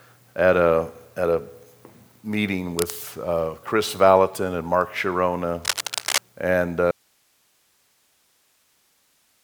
at a at a meeting with uh, Chris Valentin and Mark Chironna, and uh,